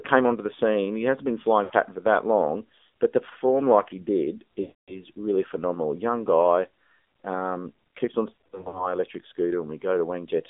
came onto the scene. He hasn't been flying pattern for that long, but to perform like he did is really phenomenal. Young guy, um, keeps on stealing my electric scooter when we go to Wang Jet's